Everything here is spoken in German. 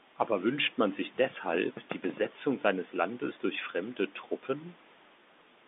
Aber wünscht man sich deshalb die Besetzung seines Landes durch fremde Truppen?